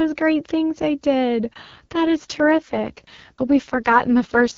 those great things I did. That is terrific. But we've forgotten the first